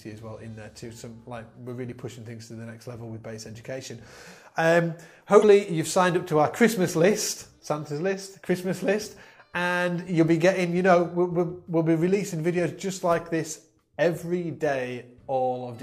as well in there too. Some like we're really pushing things to the next level with bass education. Um, hopefully, you've signed up to our Christmas list, Santa's list, Christmas list, and you'll be getting. You know, we'll, we'll, we'll be releasing videos just like this every day all of